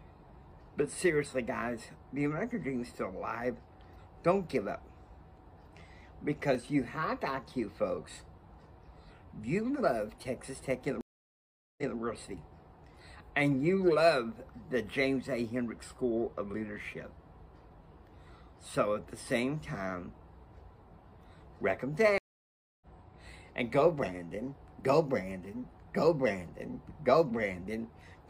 But seriously, guys, the American dream is still alive. Don't give up. Because you have IQ, folks. You love Texas Tech University and you love the James A. Hendrick School of Leadership. So at the same time, wreck tech. And go Brandon, go Brandon, go Brandon, go Brandon,